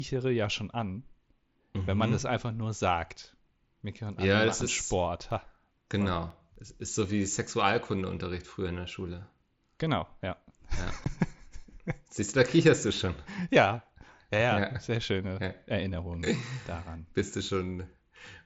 ja schon an, mhm. wenn man mhm. das einfach nur sagt. Miki und ja, das ist Sport. Ha. Genau. Es ist so wie Sexualkundeunterricht früher in der Schule. Genau, ja. ja. Siehst du, da kicherst du schon. Ja, ja, ja, ja. sehr schöne ja. Erinnerung daran. Bist du schon